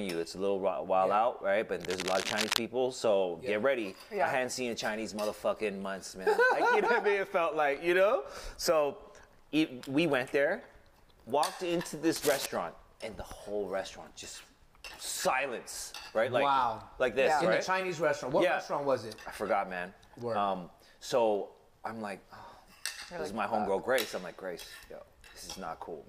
you. It's a little while yeah. out, right? But there's a lot of Chinese people, so yeah. get ready." Yeah. I hadn't seen a Chinese motherfucking months, man. like you know what I mean? It felt like you know. So it, we went there, walked into this restaurant, and the whole restaurant just silence, right? Like, wow. Like this, yeah. In right? the Chinese restaurant. What yeah. restaurant was it? I forgot, man. Word. Um, so I'm like, oh, this like, is my homegirl, Grace. I'm like, Grace, yo, this is not cool,